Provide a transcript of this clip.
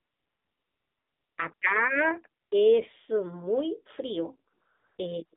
Acá es muy frío, eh,